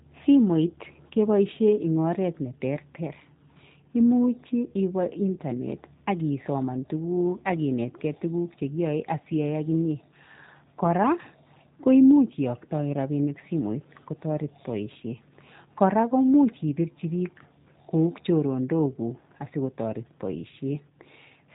Simoit keboishe en oret neterter, imuch iwee internet cs] akisoma tukuk akiniet gee tukuk chekiyoe asiyai okinyee koraa koimuch iyoktoen rabinik simoit kotoret boishet koraa komuch ipirchi biik kou choronok kuuk sikotoret boishet